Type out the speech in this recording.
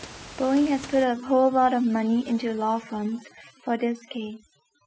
Boeing has put a whole lot of money into law firms for this case